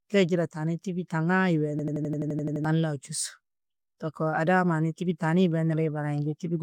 te jiladu tani tîbi taŋã yibenuroo, tani lau čûsu to koo. Ada-ã mannu tîbi tani yibenirĩ barayindi, tîbi